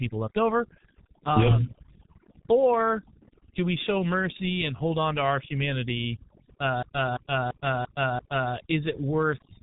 people left over. Um, yep. Or do we show mercy and hold on to our humanity? Uh, is it worth